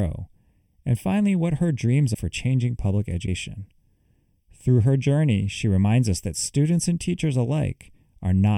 grow, and finally, what her dreams for changing public education. Through her journey, she reminds us that students and teachers alike are not